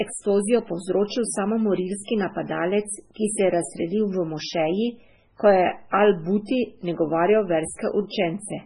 eksplozijo povzročil samomorilski napadalec, ki se je razstrelil v mošeji, ko je al Buti nagovarjal verske učence.